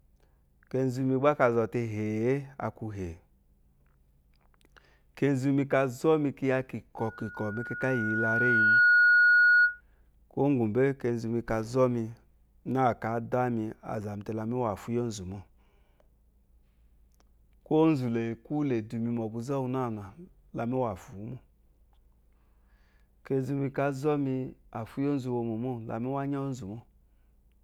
kezumi kazɔmi kiya kikɔ kikɔ meke ka. iya yi lare yimi kuwo gubé kezú ni kazomi na kɔ adá mí azámíté lá mi wó afiiyi ozumo ko ozu lé dúm mó gúzé úwù ná wùná lá nii wu afiwu mu kezu mi ka zumi afiyozu wo mo mo la mi wo anya iyi ozumo